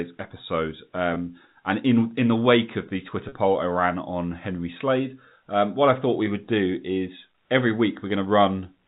episode, um, and in in the wake of the Twitter poll I ran on Henry Slade, um, what I thought we would do is every week we're going to run.